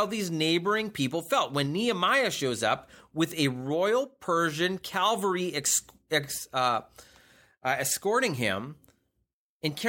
these neighboring people felt when Nehemiah shows up with a royal Persian cavalry ex- ex- uh, uh, escorting him and